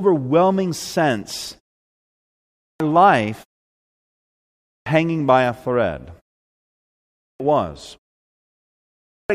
overwhelming sense life hanging by a thread. was.